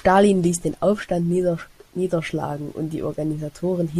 Stalin ließ den Aufstand niederschlagen und die Organisatoren